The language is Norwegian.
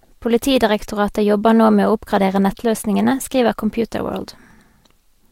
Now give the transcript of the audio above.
Politidirektoratet jobber nå med å oppgradere nettløsningene, skriver Computerworld.